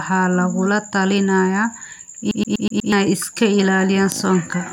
waxaa lagula talinayaa inay iska ilaaliyaan soonka.